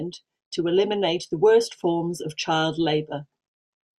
to eliminate the worst forms of child labor.